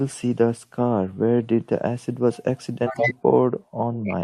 see the scar where the acid was accidentally poured on my